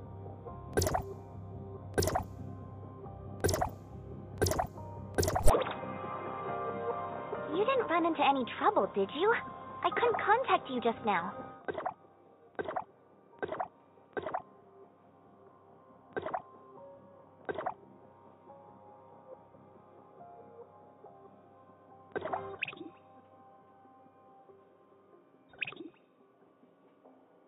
trouble, did you? I couldn't contact you just now.